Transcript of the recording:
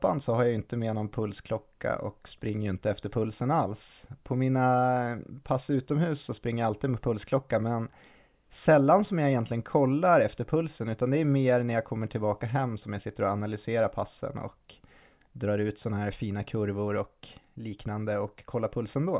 så har jag inte med någon pulsklocka och springer ju inte efter pulsen alls. På mina pass utomhus så springer jag alltid med pulsklocka men sällan som jag egentligen kollar efter pulsen utan det är mer när jag kommer tillbaka hem som jag sitter och analyserar passen och drar ut sådana här fina kurvor och liknande och kollar pulsen då.